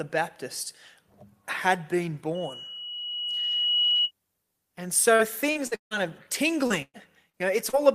the Baptist, had been born. And so things are kind of tingling. You know, it's all